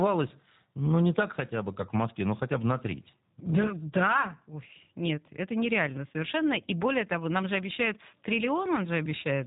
развивалось, ну не так хотя бы, как в Москве, но хотя бы на треть. Да, вот. да. Ой, нет, это нереально совершенно. И более того, нам же обещают триллион, он же обещает,